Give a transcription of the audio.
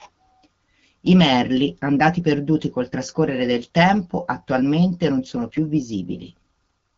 I merli, andati perduti col trascorrere del tempo, attualmente non sono più visibili.